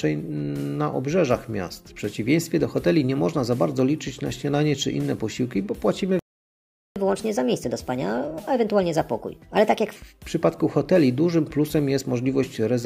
na obrzeżach miast. W przeciwieństwie do hoteli nie można za bardzo liczyć na śniadanie czy inne posiłki, bo płacimy wyłącznie za miejsce do spania, a ewentualnie za pokój. Ale tak jak w przypadku hoteli, dużym plusem jest możliwość